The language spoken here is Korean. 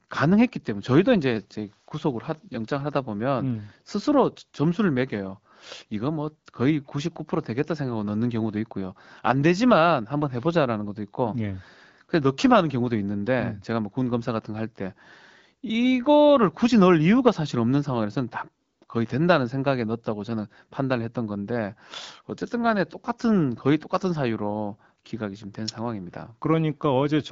가능했기 때문에 저희도 이제 구속을 하, 영장을 하다 보면 음. 스스로 점수를 매겨요. 이거 뭐 거의 99% 되겠다 생각하고 넣는 경우도 있고요. 안 되지만 한번 해보자라는 것도 있고 예. 그냥 넣기만 하는 경우도 있는데 음. 제가 뭐 군 검사 같은 거 할 때 이거를 굳이 넣을 이유가 사실 없는 상황에서는 다 거의 된다는 생각에 넣었다고 저는 판단을 했던 건데 어쨌든 간에 똑같은 거의 똑같은 사유로 기각이 지금 된 상황입니다. 그러니까 어제